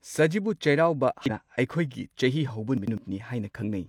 ꯁꯖꯤꯕꯨ ꯆꯩꯔꯥꯎꯕ ꯍꯥꯏꯗꯅ ꯑꯩꯈꯣꯏꯒꯤ ꯆꯍꯤ ꯍꯧꯕ ꯅꯨꯃꯤꯠꯅꯤ ꯍꯥꯏꯅ ꯈꯪꯅꯩ꯫